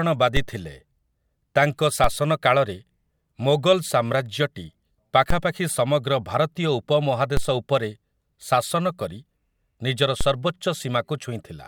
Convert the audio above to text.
ଥିଲେ । ତାଙ୍କ ଶାସନ କାଳରେ, ମୋଗଲ ସାମ୍ରାଜ୍ୟଟି, ପାଖାପାଖି ସମଗ୍ର ଭାରତୀୟ ଉପମହାଦେଶ ଉପରେ ଶାସନ କରି, ନିଜର ସର୍ବୋଚ୍ଚ ସୀମାକୁ ଛୁଇଁଥିଲା ।